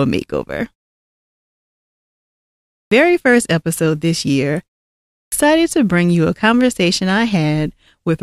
a makeover. For very first episode this year, excited to bring you a conversation I had with